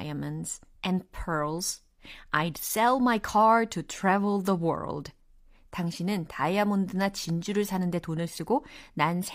diamonds and pearls. I'd sell my car to travel the world. 당신은 다이아몬드나 진주를 사는데 돈을 쓰고 난